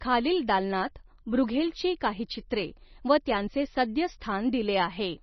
खालील दालनात ब्रूघेलची काही चित्रे व त्यांचे सद्य स्थान दिले आहे.